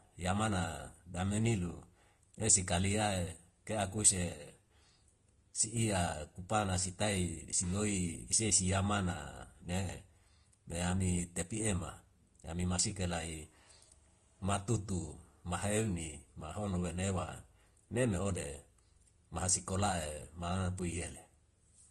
yamana dame nilu esi kalia ke akuise si ia kupana sitai si loi sia si yamana ne me ami tepi ema nami masika lai matutu maha euni mahono wenewa nem no hode maha sikola ma'a pui yele.